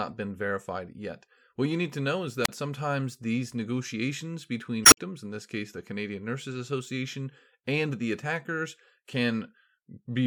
not been verified yet. What you need to know is that sometimes these negotiations between victims, in this case the Canadian Nurses Association, and the attackers can be